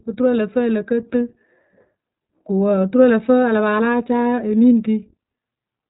oturu ǝ lǝ fǝ ǝ lǝ kǝ tɨɨ ko wǝǝ oturu ǝ lǝ fǝ a la pa ya a láa caa e mǝ ŋ ri.